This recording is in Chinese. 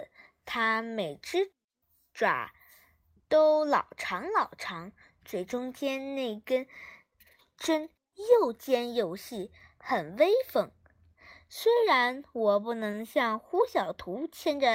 它每只爪都老长老长，嘴中间那根针又尖又细，很威风。虽然我不能像胡小图牵着